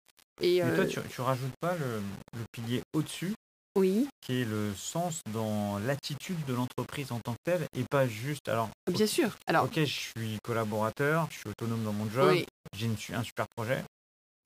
Et Mais toi, euh, tu, ne rajoutes pas le, pilier au-dessus oui. Qui est le sens dans l'attitude de l'entreprise en tant que telle et pas juste. Alors. Ah, bien sûr. Alors. Ok, je suis collaborateur, je suis autonome dans mon job, j'ai un super projet.